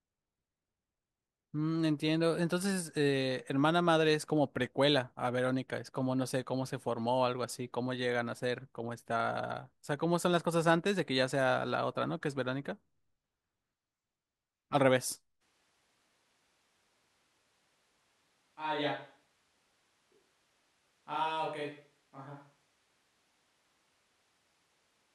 Mm, entiendo. Entonces, eh, Hermana Madre es como precuela a Verónica, es como, no sé, cómo se formó, algo así, cómo llegan a ser, cómo está, o sea, cómo son las cosas antes de que ya sea la otra, ¿no? Que es Verónica. Al revés. Ah, ya. Ah, ok. Ajá.